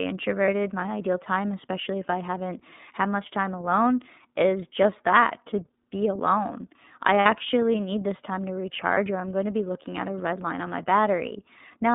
introverted. My ideal time, especially if I haven't had much time alone, is just that to be alone. I actually need this time to recharge, or I'm going to be looking at a red line on my battery. Now,